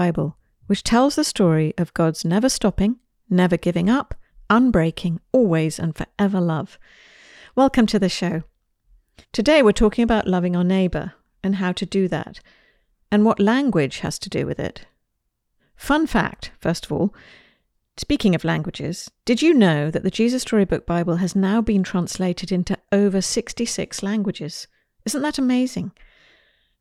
Bible, which tells the story of God's never stopping, never giving up, unbreaking, always and forever love. Welcome to the show. Today we're talking about loving our neighbour and how to do that, and what language has to do with it. Fun fact, first of all, Speaking of languages, did you know that the Jesus Storybook Bible has now been translated into over 66 languages? Isn't that amazing?